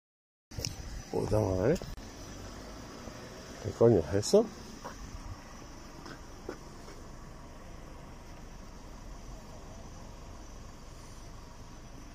Puta madre. ¿Qué coño es eso?